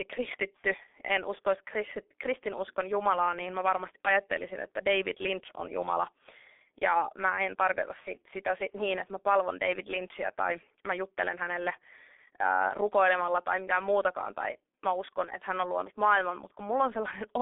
kristitty, en uskoisi kristit, kristinuskon Jumalaa, niin mä varmasti ajattelisin, että David Lynch on Jumala. Ja mä en tarkoita sitä niin, että mä palvon David Lynchia tai mä juttelen hänelle ää, rukoilemalla tai mitään muutakaan. Tai mä uskon, että hän on luonut maailman, mutta kun mulla on sellainen